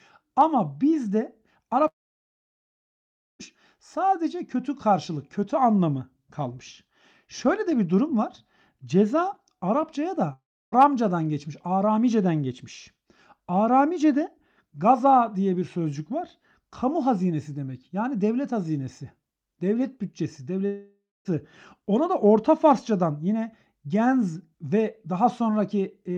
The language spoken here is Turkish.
Ama bizde Arapçada olmuş. Sadece kötü karşılık, kötü anlamı kalmış. Şöyle de bir durum var. Ceza Arapçaya da Aramcadan geçmiş, Aramice'den geçmiş. Aramice'de gaza diye bir sözcük var. Kamu hazinesi demek. Yani devlet hazinesi. Devlet bütçesi, devletin parası. Ona da Orta Farsçadan yine Genz ve daha sonraki e,